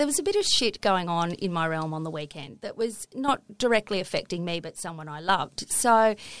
there was a bit of shit going on in my realm on the weekend that was not directly affecting me, but someone I loved. So